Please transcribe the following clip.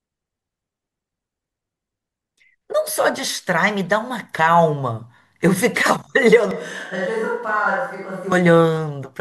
não só distrai, me dá uma calma. Eu ficava olhando, às vezes eu paro, fico assim olhando para